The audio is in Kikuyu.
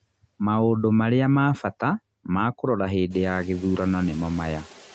Maũndũ marĩa ma bata ma kũrora hĩndĩ ya gĩthurano nimo maya.